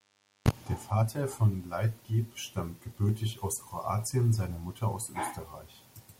Der Vater von Leitgeb stammt gebürtig aus Kroatien, seine Mutter aus Österreich.